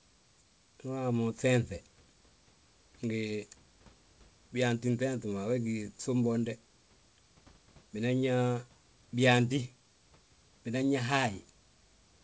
Ndu uyaa mo ŧeenŧe, ngi byaantin ŧeenŧi ma, we gí ŧumbonde, unan yaa byaantí, unan yaa haayi,